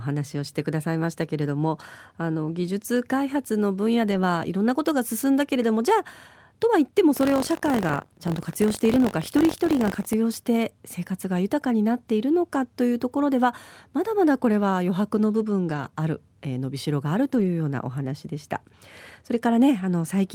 話をしてくださいましたけれどもあの技術開発の分野ではいろんなことが進んだけれどもじゃあとは言ってもそれを社会がちゃんと活用しているのか一人一人が活用して生活が豊かになっているのかというところではまだまだこれは余白の部分がある、えー、伸びしろがあるというようなお話でした。それからねあの最